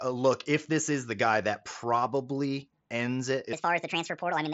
a look. If this is the guy that probably ends it as far as the transfer portal, I mean,